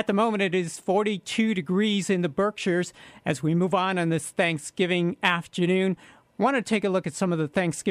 the moment, it is 42 degrees in the Berkshires. As we move on on this Thanksgiving afternoon, want to take a look at some of the Thanksgiving